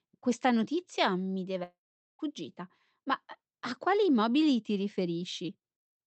Questa notizia mi deve sfuggita. Ma eh, a quali immobili ti riferisci?